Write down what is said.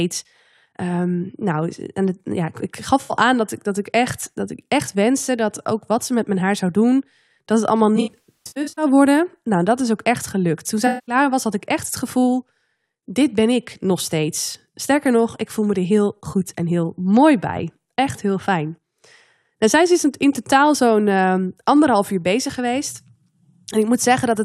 deed. Ehm, nou, en ja, ik, ik gaf al aan dat ik, dat, ik echt, dat ik echt wenste dat ook wat ze met mijn haar zou doen dat het allemaal niet te zou worden. Nou, dat is ook echt gelukt. Toen zij klaar was, had ik echt het gevoel: dit ben ik nog steeds. Sterker nog, ik voel me er heel goed en heel mooi bij. Echt heel fijn. Nou, zij is dus in totaal zo'n ehm, anderhalf uur bezig geweest. En ik moet zeggen dat het